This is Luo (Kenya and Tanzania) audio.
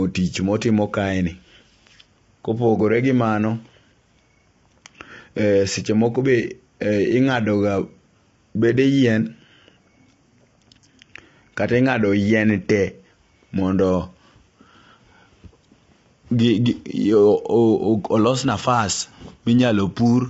tich motimo kae ni, kopogore gi mano, e sechemoko be inga'doga bede yien kata inga'do yien tee mondo yoo olos nafas minyalo pur